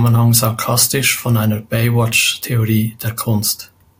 sarkastisch von einer „Baywatch-Theorie der Kunst“.